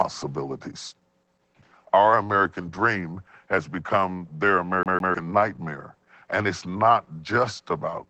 possibilities. Our American dream has become their American nightmare. And it's not just about